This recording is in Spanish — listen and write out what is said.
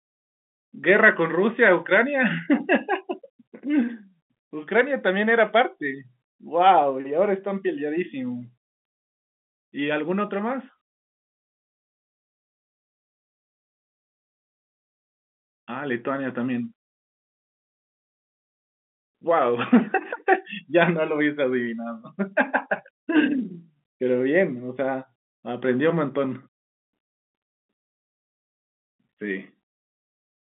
Guerra con Rusia, Ucrania. Ucrania también era parte. Wow, y ahora están peleadísimo. ¿Y algún otro más? Ah, Lituania también. Wow, ya no lo hubiese adivinado. Pero bien, o sea, aprendí un montón. Sí,